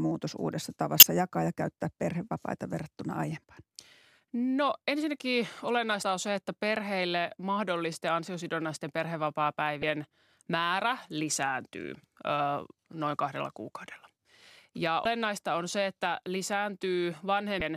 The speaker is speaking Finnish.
muutos uudessa tavassa jakaa ja käyttää perhevapaita verrattuna aiempaan? No ensinnäkin olennaista on se, että perheille mahdollisten ansiosidonnaisten perhevapaapäivien määrä lisääntyy öö, noin kahdella kuukaudella. Ja olennaista on se, että lisääntyy vanhempien